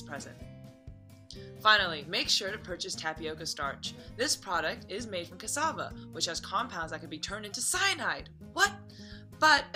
present. Finally, make sure to purchase tapioca starch. This product is made from cassava, which has compounds that can be turned into cyanide. What? But